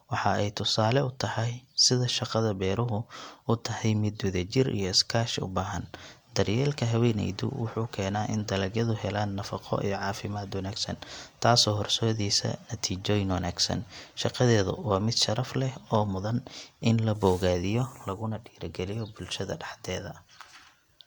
Waxa ay tusaale u tahay sida shaqada beeruhu u tahay mid wadajir iyo iskaashi u baahan. Daryeelka haweeneydu wuxuu keenaa in dalagyadu helaan nafaqo iyo caafimaad wanaagsan taasoo horseedaysa natiijooyin wanaagsan. Shaqadeedu waa mid sharaf leh oo mudan in la bogaadiyo laguna dhiirrigeliyo bulshada dhexdeeda.